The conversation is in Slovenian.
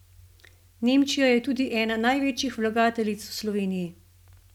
Nemčija je tudi ena največjih vlagateljic v Sloveniji.